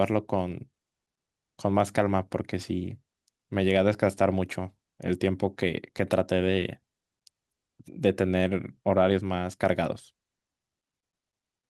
llevarlo con, con más calma porque sí me llegué a desgastar mucho el tiempo que, que traté de, de tener horarios más cargados.